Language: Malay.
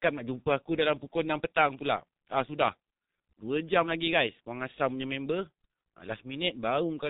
cakap nak jumpa aku dalam pukul 6 petang pula. Ah Sudah. 2 jam lagi guys. Kurang asam punya member. Ah, last minute baru kau